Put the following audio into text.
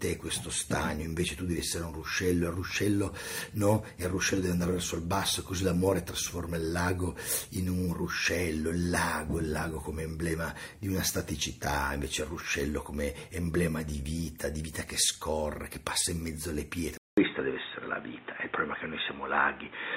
te, questo stagno, invece tu devi essere un ruscello, il ruscello no, il ruscello deve andare verso il basso, così l'amore trasforma il lago in un ruscello, il lago, il lago come emblema di una staticità, invece il ruscello come emblema di vita, di vita che scorre, che passa in mezzo alle pietre, questa deve essere la vita, è il problema che noi siamo laghi,